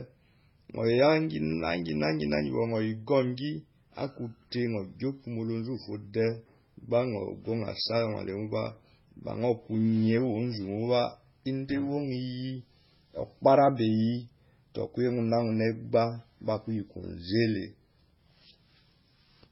nginana ngi bokur nyo gi akute nyo gi opoumo la onzu de gba uguor nyo asama lemoba baa nyo kuyin uwonzu móbá mbá ewonyo iyi okpárá ba iyi tou kuyingiinana egbáá gba aku iyi konzele